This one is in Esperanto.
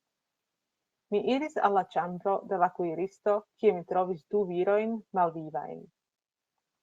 Mi iris al la ĉambro de la kuiristo, kie mi trovis du virojn malvivajn.